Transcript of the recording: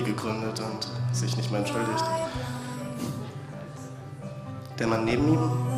gegründet und sich nicht mehr entschuldigt. Der Mann neben ihm,